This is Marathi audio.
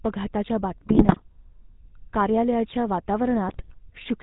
अपघाताच्या बातमीनं कार्यालयाच्या वातावरणात